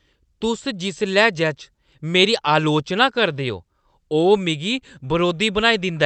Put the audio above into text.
तुस जिस लैह्‌ज च मेरी अलोचना करदे ओ, ओह् मिगी बरोधी बनाई दिंदा ऐ।